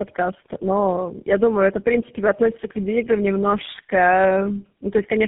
подкаст, но я думаю, это, в принципе, относится к видеоиграм немножко... Ну, то есть, конечно